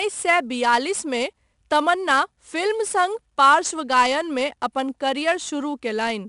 सए बियालिस मे तमन्ना फिल्म सङ्ग पार्श्व गायनमे अपन करियर शुरू कयलनि।